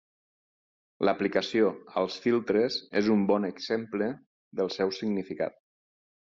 L'aplicació als filtres és un bon exemple del seu significat.